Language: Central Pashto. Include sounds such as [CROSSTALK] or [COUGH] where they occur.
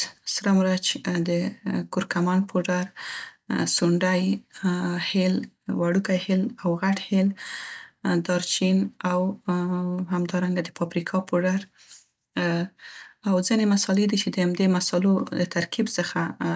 .وړوکی هیل او غټ هیل، دارچین او همدارنګه د پاپریکا پوډر [HESITATION] او ځينې مسالې دي چې د همدې مسالو له ترکیب څخه